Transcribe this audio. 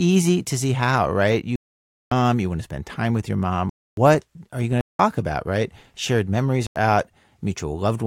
easy to see how, right? You mom, you want to spend time with your mom. are you going talk about, right? Shared memories out, mutual loved